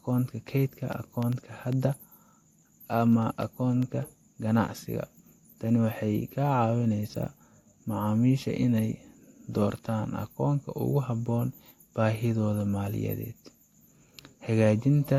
akoonka kaydka, akoonka hadda, ama akoonka ganacsiga. Tani waxay ka caawinesaa macaamiisha inay doortaan akoonka ugu habboon baahidooda maaliyadeed. Hagaajinta